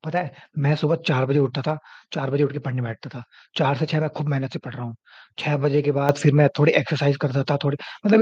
पता है मैं सुबह चार बजे उठता था चार बजे उठ के पढ़ने बैठता था चार से छह मैं खूब मेहनत से पढ़ रहा हूँ छह बजे के बाद फिर मैं थोड़ी एक्सरसाइज करता था थोड़ी मतलब